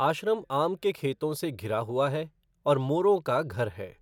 आश्रम आम के खेतों से घिरा हुआ है और मोरों का घर है।